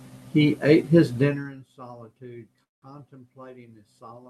He ate his dinner in solitude, contemplating his solemn